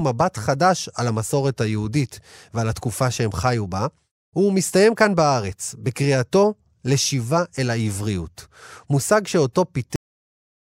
מבט חדש על המסורת היהודית ועל התקופה שהם חיו בה, הוא מסתיים כאן בארץ, בקריאתו לשיבה אל העבריות. מושג שאותו פיתח